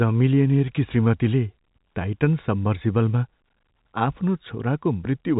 मिलियनेयरकी श्रीमतीले टाइटन सबमर्सिबलमा आफ्नो छोराको मृत्यु